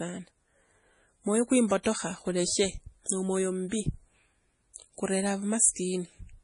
sana mwoyo kwe imbitokha khuleshe. no mwoyo mbi karelia vumaskini.